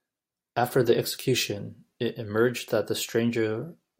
After the execution it emerged that the stranger